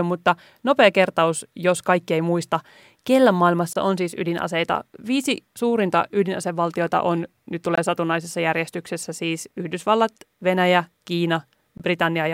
mutta nopea kertaus, jos kaikki ei muista. Kellä maailmassa on siis ydinaseita? Viisi suurinta ydinasevaltiota on, nyt tulee satunnaisessa järjestyksessä siis Yhdysvallat, Venäjä, Kiina, Britannia ja